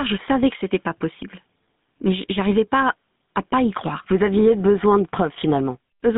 je savais que c'était pas possible, mais j'arrivais pas à pas y croire. Vous aviez besoin de preuves finalement. Besoin